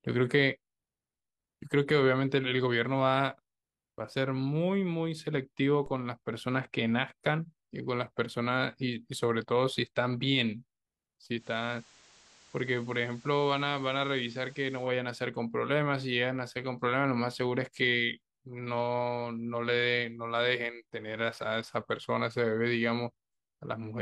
Yo creo que, yo creo que obviamente el, el gobierno va Va a ser muy, muy selectivo con las personas que nazcan y con las personas, y, y sobre todo si están bien, si están, porque por ejemplo van a, van a revisar que no vayan a nacer con problemas, si llegan a nacer con problemas, lo más seguro es que no, no le, de- no la dejen tener a esa, a esa persona, a ese bebé, digamos, a las